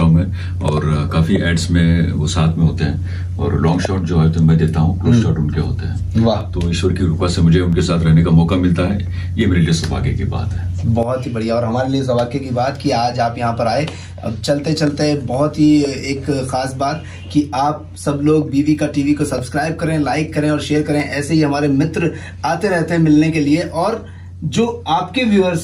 रहा हूँ मैं और काफी एड्स में वो साथ में होते हैं और लॉन्ग शॉट जो है तो मैं देता हूँ क्लोज हम्म। शॉट उनके होते हैं वाह तो ईश्वर की कृपा से मुझे उनके साथ रहने का मौका मिलता है ये मेरे लिए सौभाग्य की बात है बहुत ही बढ़िया और हमारे लिए सौभाग्य की बात कि आज आप यहाँ पर आए अब चलते चलते बहुत ही एक खास बात कि आप सब लोग बीवी का टीवी को सब्सक्राइब करें लाइक करें और शेयर करें ऐसे ही हमारे मित्र आते रहते हैं मिलने के लिए और जो आपके व्यूअर्स